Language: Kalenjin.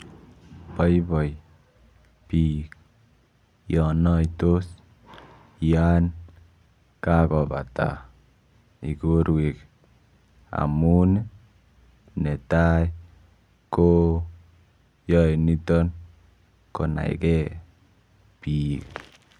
Boiboi biik yo noitos Yan kakobata ikorwek amun netai ko yoe niton konaigei biik